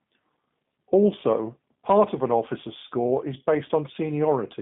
Also part of an officer's score is based on seniority.